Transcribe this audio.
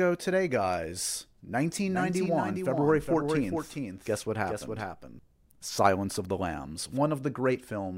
ago today, guys, 1991, February 14th, guess what happened? Silence of the Lambs, one of the great films